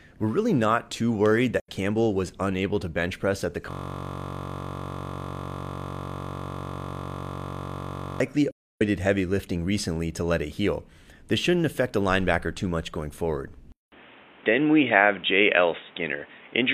We're really not too worried that Campbell was unable to bench press at the likely avoided heavy lifting recently to let it heal. This shouldn't affect a linebacker too much going forward. Then we have J.L. Skinner, injury